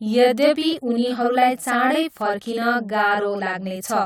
यद्यपि उनीहरूलाई चाँडै फर्किन गाह्रो लाग्नेछ।